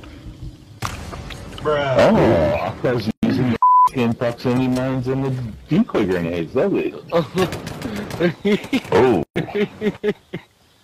Bruh. Oh. I was using the in proximity mines and the decoy grenades. That was. oh.